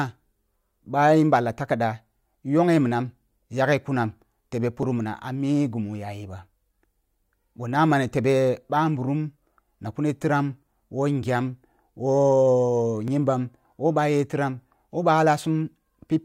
ɓa nɓala takaja yonghe minam yaghe kunam tebe puri minam ah mi ghi mu ya ji ba boh na ma nitebe lau nburum na kuni tiram woh ngyam weh nyimbam woh bayeh tiram woh ɓah lah sum fifib